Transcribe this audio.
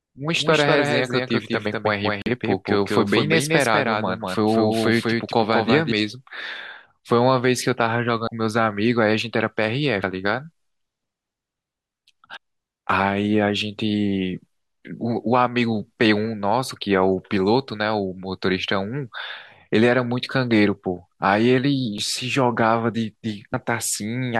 Uma história resenha que eu tive também com o RP, pô, que eu, foi bem inesperado, mano. Foi, o- foi tipo covardia mesmo. Foi uma vez que eu tava jogando com meus amigos, aí a gente era PRF, tá ligado? Aí a gente. O, o amigo p um nosso, que é o piloto, né? O motorista um, ele era muito cangueiro, pô. Aí ele se jogava de, de, cantos assim.